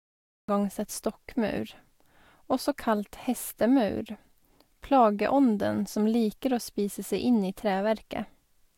gang sett stokkmaur, også kalt hestemaur, plageånden som liker å spise seg inn i treverket?